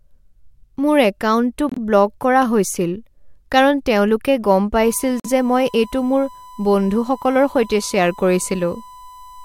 মোৰ একাউণ্টটো ব্লক কৰা হৈছিল কাৰণ তেওঁলোকে গম পাইছিল যে মই এইটো মোৰ বন্ধুসকলৰ সৈতে শ্বেয়াৰ কৰিছিলোঁ।